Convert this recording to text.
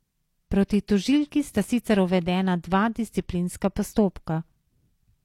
Proti tožilki sta sicer uvedena dva disciplinska postopka.